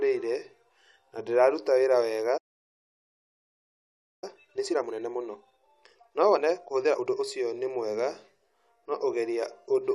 nĩ cira mũnene mũno, no wone kũhũthĩra ũndũ ũcio nĩ mwega, no geria uũndũ